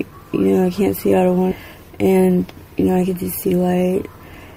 you know, I can't see out of one eye. And, you know, I can just see light.